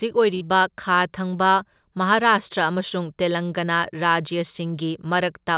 ꯑꯣꯏꯔꯤꯕ ꯈꯥ ꯊꯪꯕ ꯃꯍꯥꯔꯥꯁꯇ꯭ꯔ ꯑꯃꯁꯨꯡ ꯇꯦꯂꯪꯒꯥꯅꯥ ꯔꯥꯖ꯭ꯌꯁꯤꯡꯒꯤ ꯃꯔꯛꯇ